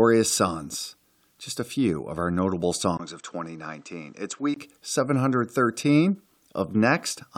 Glorious Sons. Just a few of our notable songs of 2019. It's week 713 of Next